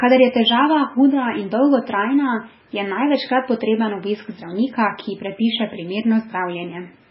Kadar je težava huda in dolgotrajna, je največkrat potreben obisk zdravnika, ki predpiše primerno zdravljenje.